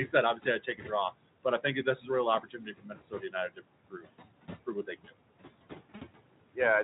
said, obviously I'd take a draw. But I think this is a real opportunity for Minnesota United to prove prove what they can do. Yeah, I